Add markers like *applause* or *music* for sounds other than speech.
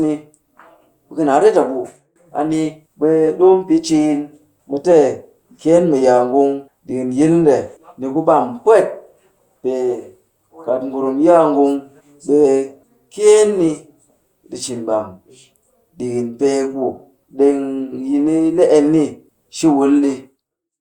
ni, ɓe ka naa ret a buu. *noise* a ni ɓe ɗimu pɨ ciin mu te kyeen mu yaa ngung ɗikin yil nde, ni ku ɓam pwet. Pee kat ngurum yaa ngung, ɓe kyeen ni ɗi cin ɓam dɨkin pee ku ɗend yini le en ni shi wul ɗi.